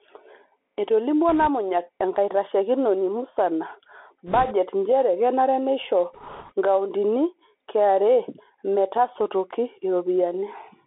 Etolimuo Namunyak, enkaitashekinoni musana baget nchere kenare neisho nkaontini KRA metasotoki iropiyiani.